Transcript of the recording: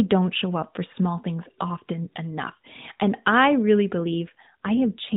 don't show up for small things often enough. And I really believe I have